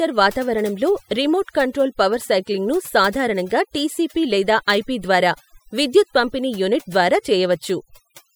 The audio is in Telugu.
వాతావరణంలో, రిమోట్ కంట్రోల్ పవర్ సైక్లింగ్ను సాధారణంగా టిసిపి లేదా ఐపి ద్వారా విద్యుత్ పంపిణీ యూనిట్ ద్వారా చేయవచ్చు.